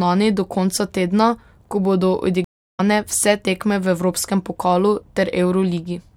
znani do konca tedna, ko bodo odigrane vse tekme v evropskem pokalu ter evroligi.